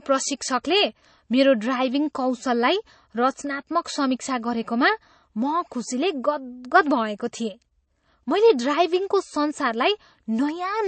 प्रशिक्षकले मेरो ड्राइभिङ कौशललाई रचनात्मक समीक्षा गरेकामा म खुसीले गदगद भएको थिएँ। मैले ड्राइभिङको संसारलाई नयाँ